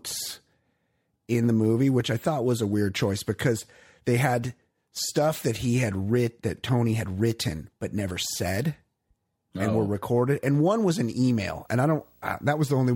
in the movie, which I thought was a weird choice because they had stuff that he had writ that Tony had written but never said and were oh. recorded and one was an email and I don't uh, that was the only